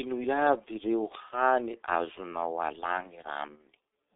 Ino iaby ireo hany azonao alà gny ranony?